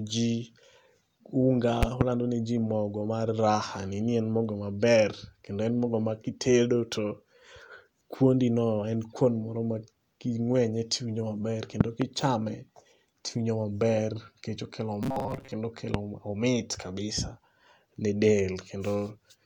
jii unga olando ne jii mogo mar Raha ni ni en mogo maber, kendo en mogo makitedo to kuondi no en kuon moro ma king'wenye tiwinjo maber kendo kichame tiwinjo maber nikech okelo mor kendo okelo omit kabisa ne del kendo,